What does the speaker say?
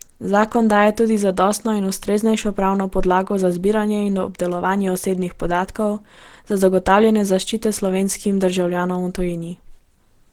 Zakon daje tudi zadostno in ustreznejšo pravno podlago za zbiranje in obdelovanje osebnih podatkov za zagotavljanje zaščite slovenskim državljanom v tujini.